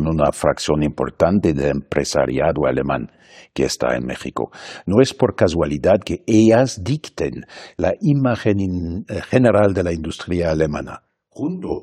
una fracción importante del empresariado alemán que está en México. No es por casualidad que ellas dicten la imagen eh, general de la industria alemana, junto